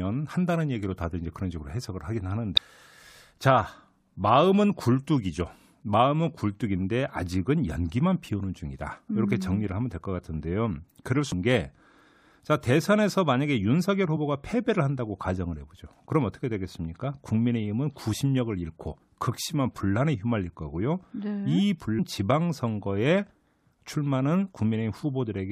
하면 한다는 얘기로 다들 이제 그런 식으로 해석을 하긴 하는데 자 마음은 굴뚝이죠. 마음은 굴뚝인데 아직은 연기만 피우는 중이다. 이렇게 음. 정리를 하면 될 것 같은데요. 그럴 게 자, 대선에서 만약에 윤석열 후보가 패배를 한다고 가정을 해보죠. 그럼 어떻게 되겠습니까? 국민의힘은 구심력을 잃고 극심한 분란에 휘말릴 거고요. 네. 이 분란은 지방선거에 출마는 국민의힘 후보들에게